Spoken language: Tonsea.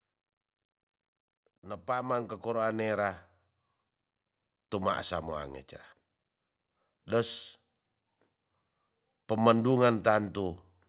nepaman kekora nera tu masa moange cera des pemendungan tantu